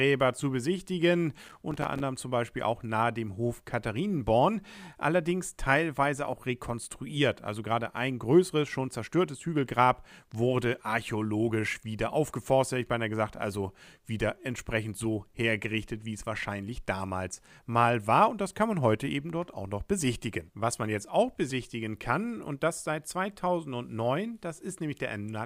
zu besichtigen, unter anderem zum Beispiel auch nahe dem Hof Katharinenborn, allerdings teilweise auch rekonstruiert. Also gerade ein größeres, schon zerstörtes Hügelgrab wurde archäologisch wieder aufgeforstet, hätte ich beinahe gesagt, also wieder entsprechend so hergerichtet, wie es wahrscheinlich damals mal war. Und das kann man heute eben dort auch noch besichtigen. Was man jetzt auch besichtigen kann, und das seit 2009, das ist nämlich der